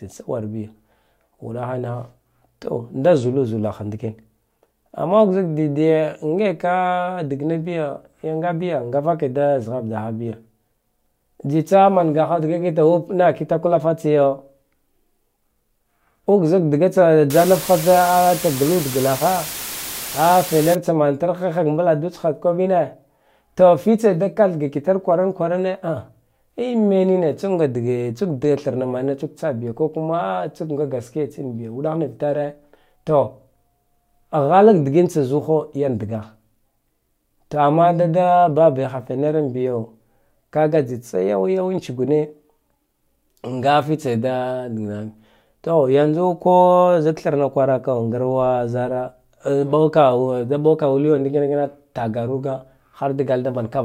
tstsawarbiyo uɗaha nikha to dazwu zulaha ndiken amman uk zik didiye ngeka diknabiyo ngabiyo nga vake da zghafdaha biyo tsitsa mangaha kitakula fatsiyo ukzik dgatsa tsanafghatsi tsa glud glaha a faner tsaman tarhehak mbladugh tsda koɓine to fitse da kathgi tar kwaran kwarane ah imenine tsungidge tsuk de thrna mana manina tsuk tsabiyo a ko kana tsuk nga gaskiya tsinbiyo uɗagh nivtare to ghalak digitsa zugha yan dagh to amma da daa bah bagha feneram biyo kago tsetsan yauyawa tsugune anga fifsa da to yanzu ko zik thrna kwarako ngrwa zara amɓoka da ɓoka wuuwa takawude har dgal da mankava